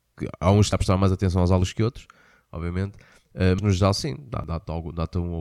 que há uns que a prestar mais atenção às aulas que outros, obviamente, eh, mas no geral sim, dá-te dá, dá algo, dá uma,